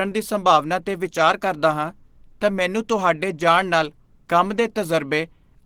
ਦੀ ਸੰਭਾਵਨਾ 'ਤੇ ਵਿਚਾਰ ਕਰਦਾ ਹਾਂ, ਤਾਂ ਮੈਨੂੰ ਤੁਹਾਡੇ ਜਾਣ ਨਾਲ ਕੰਮ ਦੇ ਤਜ਼ਰਬੇ